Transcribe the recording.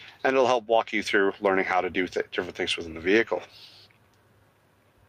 and it'll help walk you through learning how to do th different things within the vehicle.